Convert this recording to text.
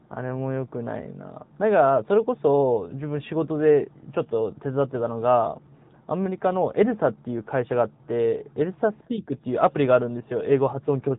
あれも良くないな。だから、それこそ自分仕事でちょっと手伝ってたのが、アメリカのエルサっていう会社があって、エルサスピークっていうアプリがあるんですよ。英語発音矯